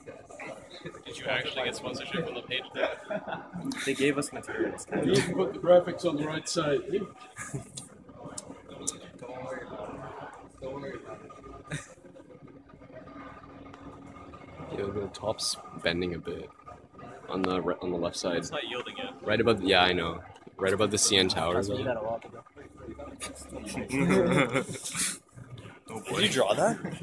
says. Did you actually get sponsorship on the page? they gave us materials. Kind of. You put the graphics on the right side. Don't worry about it. Don't worry about it. Yoga the top's bending a bit on the re- on the left side. It's not yielding yet. Right above. The, yeah, I know. Right above the CN Tower. Did you draw that?